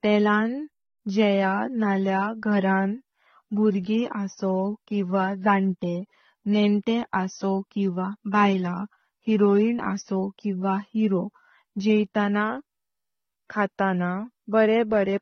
होटेलन जेंया नळ्या घरान, भुरगी असव किवा जनता, नेन्ते असव किवा बैला, हिरोइन असव किवा हिरो जेईताना खाना बरे बरे